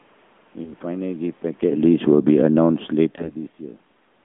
in final gift package list will be announced later this year